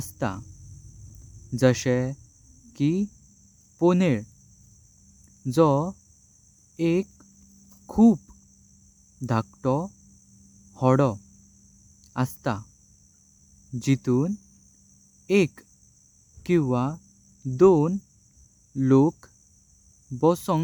अस्तात। जशे की पोनेल जो एक खुब ढाकतो गोडो असता। जिथून एक किंवा दोन लोक बसोँक